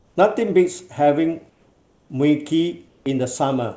nothing beats having Mui Kee in the summer